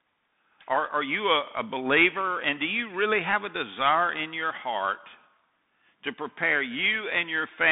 Are, are you a, a believer? And do you really have a desire in your heart to prepare you and your